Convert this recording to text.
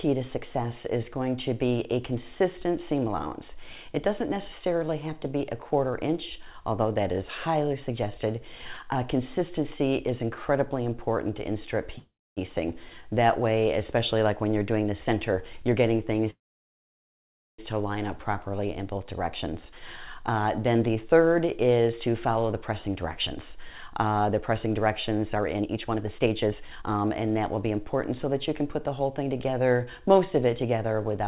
key to success is going to be a consistent seam allowance. It doesn't necessarily have to be a quarter inch, although that is highly suggested. Uh, consistency is incredibly important in strip piecing. That way, especially like when you're doing the center, you're getting things to line up properly in both directions. Uh, then the third is to follow the pressing directions. Uh, the pressing directions are in each one of the stages, um, and that will be important so that you can put the whole thing together, most of it together without